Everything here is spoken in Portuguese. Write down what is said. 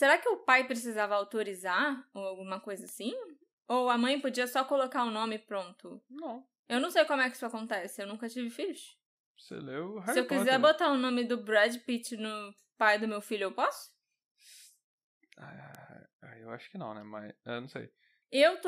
Será que o pai precisava autorizar ou alguma coisa assim? Ou a mãe podia só colocar o nome pronto? Não. Eu não sei como é que isso acontece, eu nunca tive filhos. Você leu Harry Se eu quiser Potter. Né? botar o nome do Brad Pitt no pai do meu filho, eu posso? Ah, eu acho que não, né? Mas eu não sei. Eu